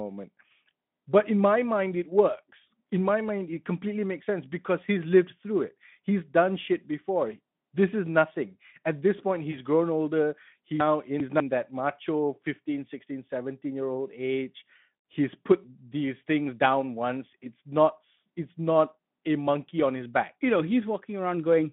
moment. But in my mind, it works in my mind, it completely makes sense because he's lived through it. He's done shit before. This is nothing. At this point, he's grown older. He's now in that macho 15, 16, 17 year old age. He's put these things down once. It's not it's not a monkey on his back. You know, he's walking around going,